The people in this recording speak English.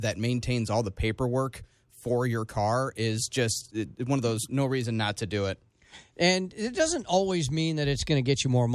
that maintains all the paperwork for your car is just uh, one of those no reason not to do it. And it doesn't always mean that it's going to get you more